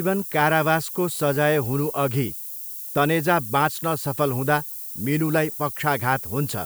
कारावासको सजाय हुनुअघि तनेजा बाँच्न सफल हुँदा मिनूलाई पक्षाघात हुन्छ।